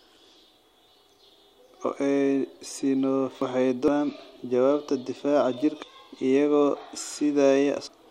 Eosinophilka waxay door ciyaaraan jawaabta difaaca jirka iyagoo siidaaya